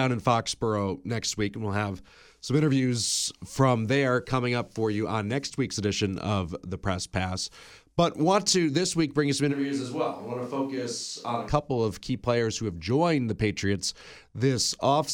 down in Foxborough next week, and we'll have some interviews from there coming up for you on next week's edition of the Press Pass. But want to this week bring you some interviews as well. I want to focus on a couple of key players who have joined the Patriots this offseason.